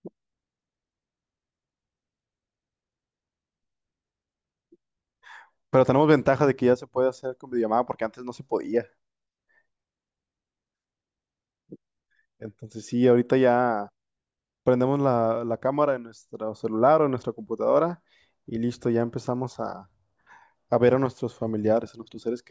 Pero tenemos ventaja de que ya se puede hacer con videollamada porque antes no se podía. Entonces sí, ahorita ya prendemos la, la cámara en nuestro celular o en nuestra computadora y listo, ya empezamos a, a ver a nuestros familiares, a nuestros seres